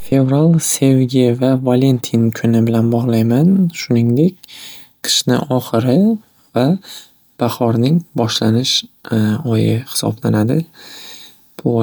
Fevral sevgi va valentin kuni bilan bog'layman shuningdek qishni oxiri va bahorning boshlanish oyi hisoblanadi bu